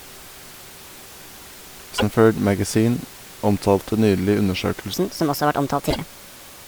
Stanford magazine omtalte nylig undersøkelsen, som også har vært omtalt tidligere.